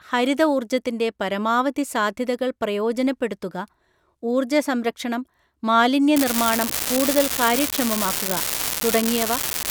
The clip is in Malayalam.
ഹരിത ഊർജ്ജത്തിന്‍റെ പരമാവധി സാധ്യതകള്‍ പ്രയോജനപ്പെടുത്തുക, ഊർജ്ജസംരക്ഷണം, മാലിന്യ നിർമ്മാർജനം കൂടുതല്‍ കാര്യക്ഷമമാക്കുക തുടങ്ങിയവ